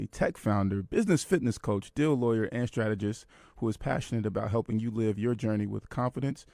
tech founder, business fitness coach, deal lawyer, and strategist who is passionate about helping you live your journey with confidence,